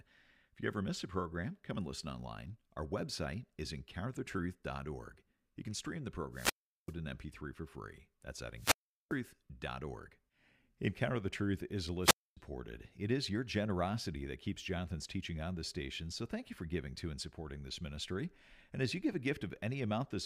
If you ever miss a program, come and listen online. Our website is encounterthetruth.org. You can stream the program an MP3 for free. That's at encounterthetruth.org. Encounter the Truth is listener supported. It is your generosity that keeps Jonathan's teaching on the station, so thank you for giving to and supporting this ministry. And as you give a gift of any amount this